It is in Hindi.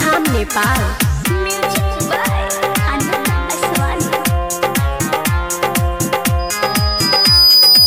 Dham Nepal music bye